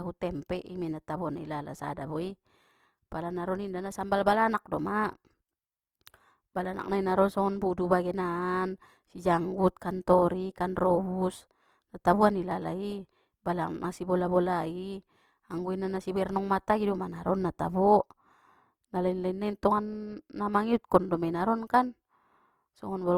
tempe i maia na tabo na i lala sada boi i, pala naron inda na sambal balanak doma, balanak nai naron songon bodo bagenan, si janggut ikan tori ikan robus na taboan ilala i, palanga si bola bola i, anggo inda na sibernong mata i doma naron natabo, nalain nalain tongan na mangiutkon doma nai naron kan, songon